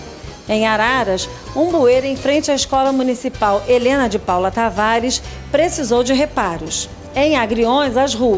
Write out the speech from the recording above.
Em Araras, um bueiro em frente à Escola Municipal Helena de Paula Tavares precisou de reparos. Em Agriões, as ruas